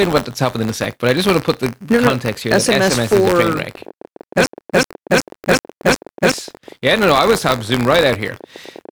what's happened in a sec. But I just want to put the no, context here. that SMS, SMS is a train wreck no, Yes. Right. Yeah, no, no. I was i zoom right out here. The protocols that carriers use